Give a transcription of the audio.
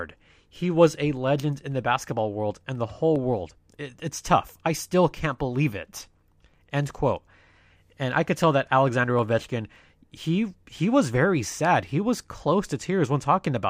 He was a legend in the basketball world and the whole world. It, it's tough. I still can't believe it. End quote. And I could tell that Alexander Ovechkin, he he was very sad. He was close to tears when talking about